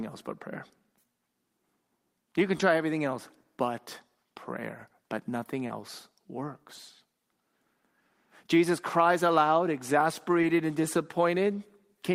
else but prayer. You can try everything else but prayer, but nothing else works. Jesus cries aloud, exasperated and disappointed. Can